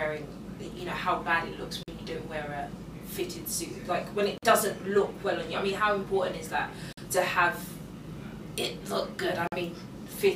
wearing, you know, how bad it looks when you don't wear a fitted suit, like when it doesn't look well on you. I mean, how important is that to have it look good? I mean,